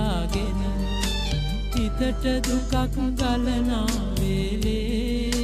පුතුරාගෙන සිතට දුකක් ගලනා වේලේ